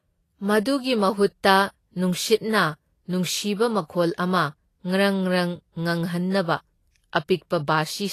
ꯃꯗꯨꯒꯤ ꯃꯍꯨꯠꯇ ꯅꯨꯡꯁꯤꯠꯅ ꯅꯨꯡꯁꯤꯕ ꯃꯈꯣꯜ ꯑꯃ ꯉ꯭ꯔꯪ ꯉ꯭ꯔꯪ ꯉꯪꯍꯟꯅꯕ ꯑꯄꯤꯛꯄ ꯕꯥꯁꯤꯁꯤꯡ